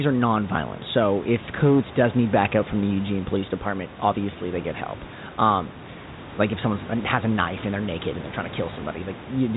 are non-violent. so if CAHOOTS does need backup from the eugene police department obviously they get help um, like if someone uh, has a knife and they're naked and they're trying to kill somebody like you,